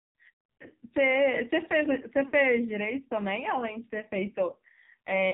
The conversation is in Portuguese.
cê fez direito também, além de ter feito é,